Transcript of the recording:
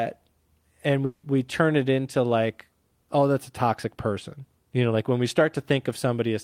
and we turn it into like, oh, that's a toxic person. You know, like when we start to think of somebody as